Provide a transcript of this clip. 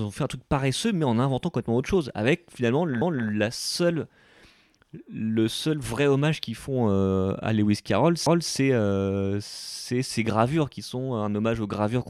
ont fait un truc paresseux, mais en inventant complètement autre chose, avec finalement la seule, le seul vrai hommage qu'ils font euh, à Lewis Carroll, euh, c'est ces gravures qui sont un hommage aux gravures